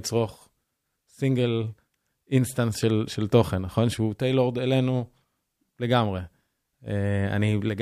יצרוך סינגל אינסטנס של, של תוכן, נכון? שהוא טיילורד אלינו לגמרי. אה, אני